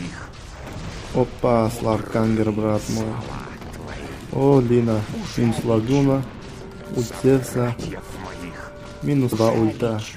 моих. Опа, Сларкангер, брат мой. О, Лина, минус Лагуна, Утевса, минус два ульта.